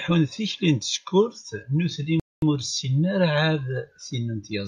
lḥun tikli n tsekkurt, nutni ur ssinen ara ɛad tin n